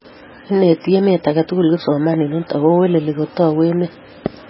ineti emet aketukul kipsomaninik akobo weli kitoune emet